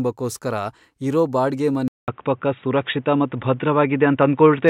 ಕುಟುಂಬಕ್ಕೋಸ್ಕರ ಇರೋ ಬಾಡ್ಗೆ ಮನೆ ಅಕ್ ಪಕ್ಕ ಸುರಕ್ಷಿತ ಮತ್ ಭದ್ರವಾಗಿದೆ ಅಂತ್ ಆಂದಕೊಳ್ತೇನೆ.